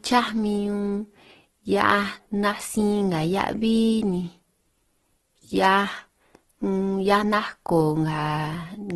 cháj min, hia'aj natsin nga hia'aj 'bí, hia'aj nako nga